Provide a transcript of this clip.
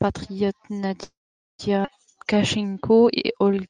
compatriotes Nadiya Tkachenko et